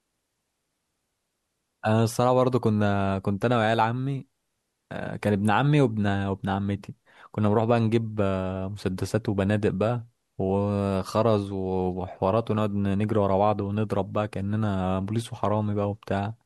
انا الصراحة برضه كنا كنت انا وعيال عمي آه، كان ابن عمي وابن وابن عمتي كنا بنروح بقى نجيب آه، مسدسات وبنادق بقى وخرز وحوارات ونقعد نجري ورا بعض ونضرب بقى كأننا بوليس وحرامي بقى وبتاع